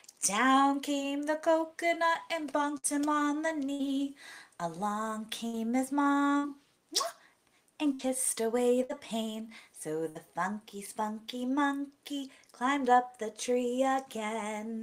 Down came the coconut and bunked him on the knee. Along came his mom and kissed away the pain. So the funky, spunky monkey climbed up the tree again.